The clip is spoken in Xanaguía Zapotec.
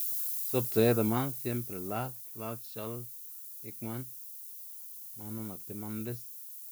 dzobdzeda man syempre lad lad xc̲h̲al gik man, man knu nak tib man list.